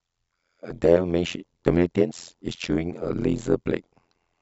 a Dalmatian is chewing a razor blade